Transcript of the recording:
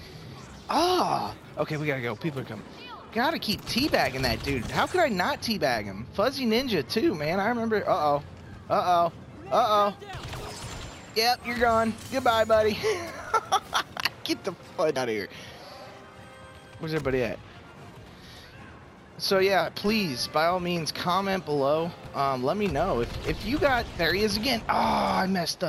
Ah, oh. okay, we gotta go. People are coming. Gotta keep teabagging that dude. How could I not teabag him? Fuzzy Ninja too, man. I remember. Uh oh. Uh oh. Uh oh. Yep, you're gone. Goodbye, buddy. Get the fudge out of here. Where's everybody at? so yeah, please, by all means, comment below. Um, let me know if, if you got, there he is again. Oh, I messed